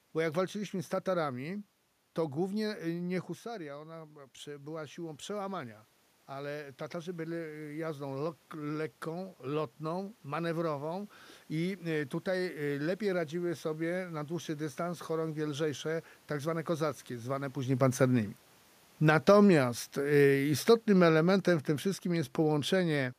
Bo jak walczyliśmy z Tatarami, to głównie y, nie husaria, ona była siłą przełamania, ale Tatarzy byli jazdą lekką, lotną, manewrową i y, tutaj y, lepiej radziły sobie na dłuższy dystans chorąg wielżejsze, tak zwane kozackie, zwane później pancernymi. Natomiast istotnym elementem w tym wszystkim jest połączenie